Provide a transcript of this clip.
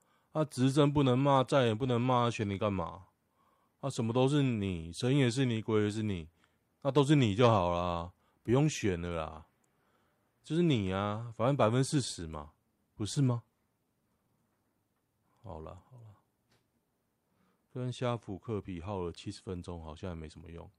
啊，执政不能骂，再也不能骂，选你干嘛？啊，什么都是你，神也是你，鬼也是你，那都是你就好啦，不用选了啦，就是你啊，反正百分之四十嘛，不是吗？好了好了，跟虾普克比耗了七十分钟，好像也没什么用。